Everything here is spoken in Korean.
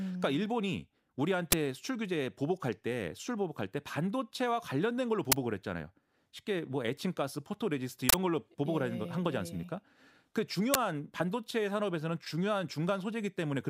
그러니까 일본이 우리한테 수출 규제 보복할 때 수출 보복할 때 반도체와 관련된 걸로 보복을 했잖아요. 쉽게 뭐 에칭가스, 포토레지스트 이런 걸로 보복을 예, 한, 거지 예. 않습니까? 그 중요한 반도체 산업에서는 중요한 중간 소재이기 때문에